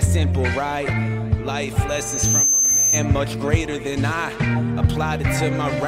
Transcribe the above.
simple, right? Life lessons from a man much greater than I. Applied it to my